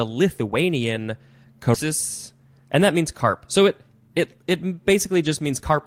Lithuanian "Karusis," and that means carp. So it it it basically just means carp